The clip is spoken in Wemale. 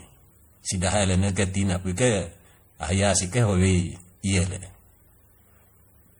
sida hai lene ke tina pui ke ahaya sike wawei iyele.